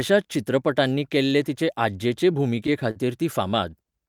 चित्रपटांनी केल्ले तिचे आज्जेचे भुमिकेखातीर ती फामाद.